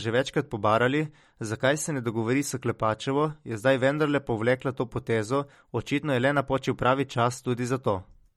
že večkrat pobarali, zakaj se ne dogovori s Klepačevo, je zdaj vendarle povlekla to potezo, očitno je le napočil pravi čas tudi za to.